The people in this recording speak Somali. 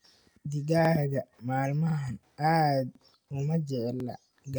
Digaagga maalmahan aad uma jecla